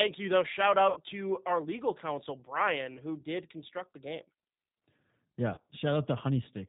Thank you though. Shout out to our legal counsel Brian who did construct the game. Yeah, shout out to Honey Sticks.